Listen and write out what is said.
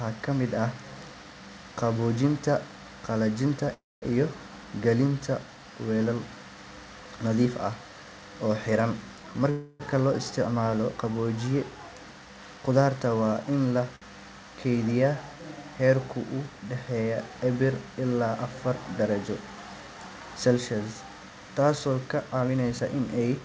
ka mid ah qaboojinta, qalajinta, iyo galinta weelal nadiif ah oo xiran. Marka la isticmaalo qaboojiye, khudaarta waa in lagu kaydiyaa heerkul u dhexeeya eber ilaa afar darajo Celsius, taasoo ka caawinaysa in ay